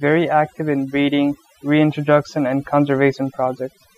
very active in breeding, reintroduction and conservation projects.